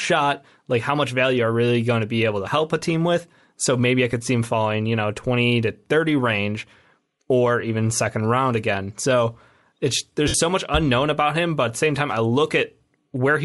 shot, like how much value are really going to be able to help a team with? So maybe I could see him falling, you know, 20 to 30 range or even second round again. So it's there's so much unknown about him, but at the same time I look at where he